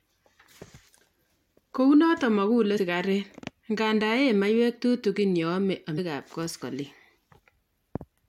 Kounotok makule sigaret, nganda eee maiyek tutikin ya ame amituagik ab koskoling.